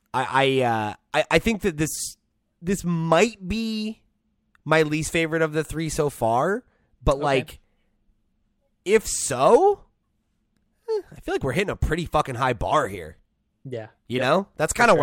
I I, uh, I I think that this this might be my least favorite of the three so far, but okay. like, if so, eh, I feel like we're hitting a pretty fucking high bar here. Yeah, you yep. know, that's kind of sure.